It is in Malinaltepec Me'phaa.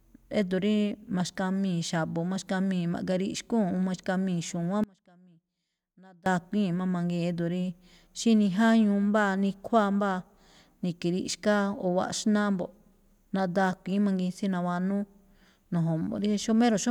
édo̱ rí maxkamii̱ xa̱bo̱, maxkamii̱, ma̱ꞌgariꞌxkúu̱n u maxkamii̱ xu̱wán nadaa a̱kuíi̱n má mangii̱n édo̱ rí, xí nijáñuu mbáa, nikhuáa mbáa, ni̱ke̱riꞌxkáá o waꞌxnáá mbo̱ꞌ, nadaa a̱kui̱ín mangaa tsí nawanúú, na̱ju̱mu̱ꞌ rí xóo mero̱